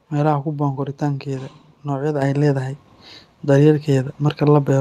meelaha ku habboon koritaankeeda, noocyada ay leedahay, daryeelkeeda marka la beero